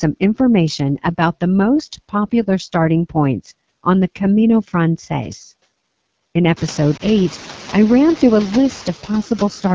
some information about the most popular starting points on the Camino Frances. In episode 8, I ran through a list of possible starting